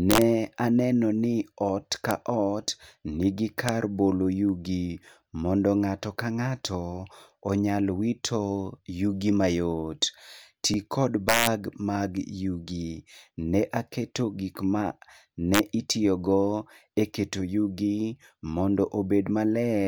Ne aneno ni ot ka ot nigi kar bolo yugi, mondo ng'ato ka ng'ato onyal wito yugi mayot. Ti kod bag mag yugi, ne aketo gik ma ne itiyo go e keto yugi mondo obed maler